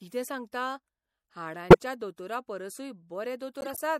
कितें सांगता? हाडांच्या दोतोरापरसूय बरे दोतोर आसात?